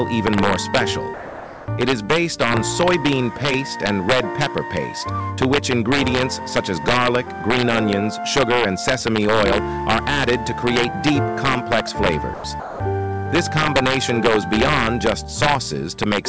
even more special. It is based on soybean paste and red pepper paste, to which ingredients such as garlic, green onions, sugar, and sesame oil are added to create deep, complex flavors. This combination goes beyond just sauces to make